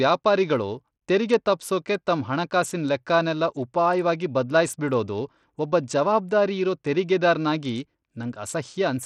ವ್ಯಾಪಾರಿಗಳು ತೆರಿಗೆ ತಪ್ಸೋಕೆ ತಮ್ ಹಣಕಾಸಿನ್ ಲೆಕ್ಕನೆಲ್ಲ ಉಪಾಯ್ವಾಗಿ ಬದ್ಲಾಯ್ಸ್ಬಿಡೋದು ಒಬ್ಬ ಜವಾಬ್ದಾರಿ ಇರೋ ತೆರಿಗೆದಾರ್ನಾಗಿ ನಂಗ್ ಅಸಹ್ಯ